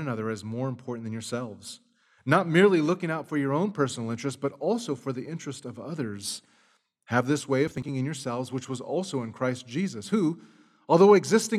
another as more important than yourselves, not merely looking out for your own personal interest, but also for the interest of others. Have this way of thinking in yourselves, which was also in Christ Jesus, who, although existing